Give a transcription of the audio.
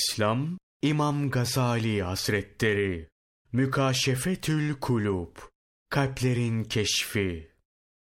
İslam İmam Gazali Hazretleri Mükaşefetül Kulub Kalplerin Keşfi